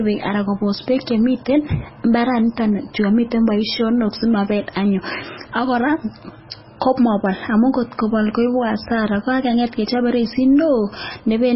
beek anan kobos beek chemiten imbaaraniton chekamiten boisionok simapel anyun ak kora komopol amun ngotkopol koipu hasara, ye kakenget kechop feresinok nependi